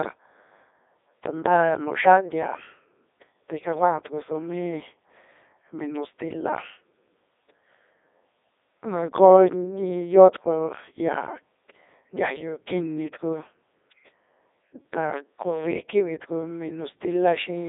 ra ta ntaya nuu xiantia, ta ika kuaa tuku sumii minu sitila a koo iin yoo tuku yia ntiayu kiini tuku, ta kuvi kiivi tuku minu stila xii